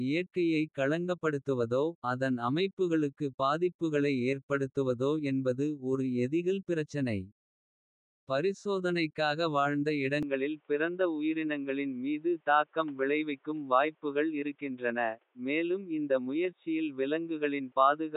இயற்கையை களங்கப்படுத்துவதோ. அதன் அமைப்புகளுக்கு பாதிப்புகளை ஏற்படுத்துவதோ. என்பது ஒரு எதிகல் பிரச்சனை பரிசோதனைக்காக. வாழ்ந்த இடங்களில் பிறந்த உயிரினங்களின் மீது தாக்கம். விளைவிக்கும் வாய்ப்புகள் இருக்கின்றன மேலும் இந்த. முயற்சியில் விலங்குகளின் பாதுகாப்பு